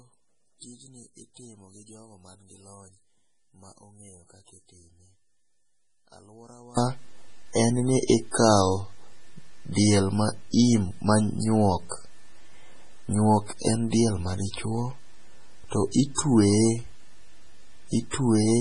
tijni itimo gi jogo man gi lony ma ong'eyo kakitime . Aluorawa en ni ikawo diel ma im manyuok , nyuok en diel ma dichuo to itweye itweye